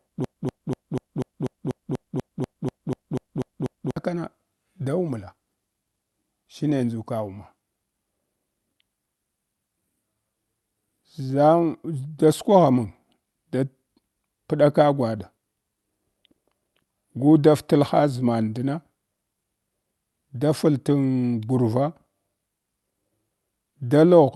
ɗakaga da wumla shine ndʒuka wuma ʒan daskwaghamung dal pdaka gwanɗa gudaf talha ʒman ndana, da fal ten gurva, da loghl